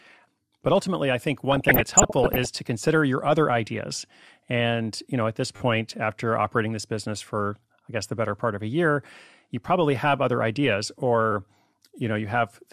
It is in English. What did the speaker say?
But ultimately, I think one thing that's helpful is to consider your other ideas. And, you know, at this point, after operating this business for, I guess, the better part of a year, you probably have other ideas or you know you have